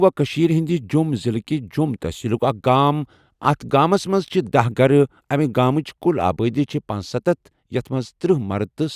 و کٔشیٖر ہٕنٛدِ جۆم ضِلہٕ کہِ جۆم تَحصیٖلُک اَکھ گام۔ اَتھ گامَس مَنٛز چھِ دہَ گَرٕ اَمہِ گامٕچ کُل آبٲدی چھِ پنسَتتھ یَتھ مَنٛز ترٕہ مَرٕد تہٕ